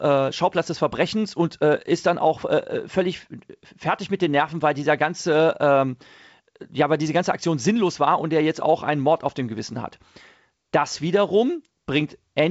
äh, Schauplatz des Verbrechens und äh, ist dann auch äh, äh, völlig fertig mit den Nerven, weil dieser ganze, ähm, ja, weil diese ganze Aktion sinnlos war und er jetzt auch einen Mord auf dem Gewissen hat. Das wiederum bringt